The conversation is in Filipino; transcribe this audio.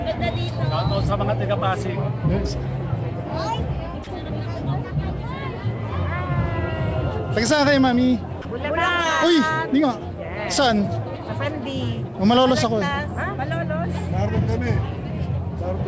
ganda dito. Shoutout sa mga taga-Pasig. Yes. Bye. Taga saan kayo, mami? Bulacan. Uy, hindi nga. Yes. Saan? Sa Sandy. Oh, Malolos ako eh. Ha? Malolos? Naroon kami. Laridel.